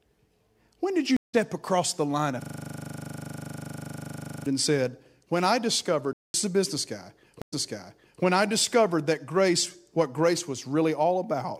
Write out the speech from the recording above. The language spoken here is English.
When did you step across the line of and said, When I discovered, this is a business guy, when I discovered that grace, what grace was really all about,